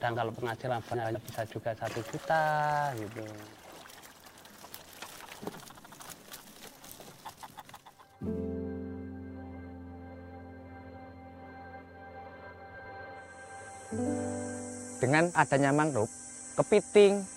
kalau penghasilan banyak bisa juga satu juta gitu dengan adanya mangrove kepiting